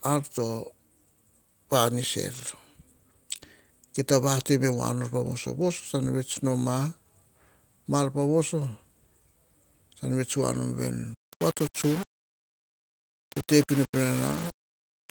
ar to panis er. Kita vatoi me voa nor a voso, voso tsan vets nom a, mar pa voso tsan vets voa nom veni. Kua to tsun, tete pinopino ena,